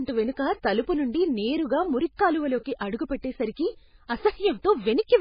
వెనుక తలుపు నుండి నేరుగా మురిక్కాలువలోకి అడుగు పెట్టేసరికి అసహ్యంతో వెనక్కి